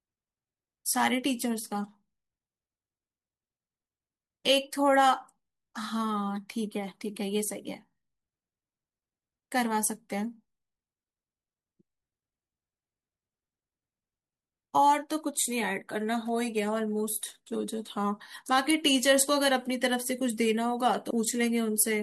सारे टीचर्स का एक थोड़ा हाँ ठीक है ठीक है ये सही है करवा सकते हैं और तो कुछ नहीं ऐड करना हो ही गया ऑलमोस्ट जो जो था बाकी टीचर्स को अगर अपनी तरफ से कुछ देना होगा तो पूछ लेंगे उनसे